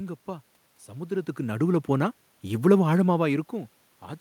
அடேங்கப்பா! சமுத்திரத்துக்கு நடுவுல போனா இவ்வளவு ஆழமாவா இருக்கும்?